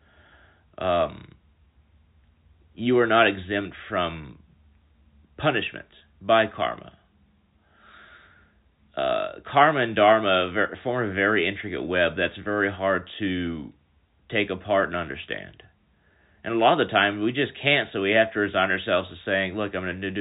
um, you are not exempt from punishment by karma. Uh, karma and dharma form a very intricate web that's very hard to take apart and understand. And a lot of the time, we just can't, so we have to resign ourselves to saying, look, I'm going to do